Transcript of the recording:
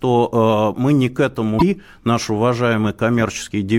что э, мы не к этому шли. Наш уважаемый коммерческий